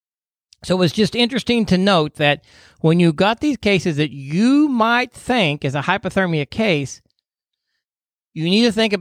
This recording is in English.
So it was just interesting to note that when you got these cases that you might think is a hyperthermia case, you need to think